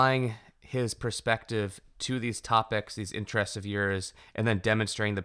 his perspective to these topics, these interests of yours, and then demonstrating the